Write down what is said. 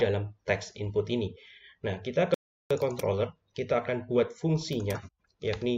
dalam text input ini. Nah, kita ke controller, kita akan buat fungsinya, yakni